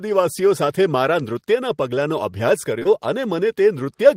આદિવાસીઓ સાથે મારા નૃત્યના પગલાંનો અભ્યાસ કર્યો અને મને તે નૃત્ય